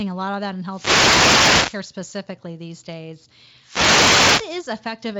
a lot of that in health in healthcare specifically these days. Uh, what is effective